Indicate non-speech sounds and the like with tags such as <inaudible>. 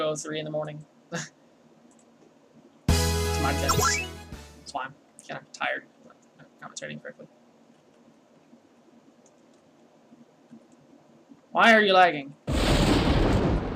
2.03 in the morning. <laughs> it's my best. It's fine. I'm tired. I'm not commentating correctly. Why are you lagging?